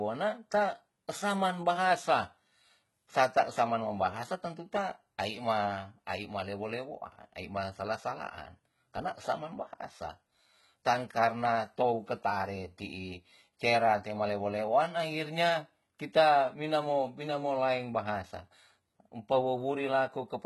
wona ka esa man bahasa. sa ta esa man mambahasa tantu ta ai ma ai ma lewo lewoan ai ma sala salahan karena esa man bahasa. tan karna tou ketare ti'i sera te maleo leowan akhrinya kita wina mo laeng bahasa pa wo wuri lako